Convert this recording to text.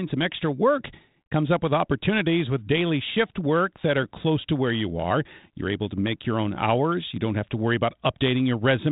some extra work comes up with opportunities with daily shift work that are close to where you are. You're able to make your own hours. You don't have to worry about updating your resume